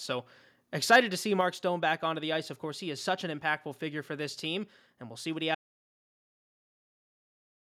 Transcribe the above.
So excited to see Mark Stone back onto the ice. Of course, he is such an impactful figure for this team, and we'll see what he has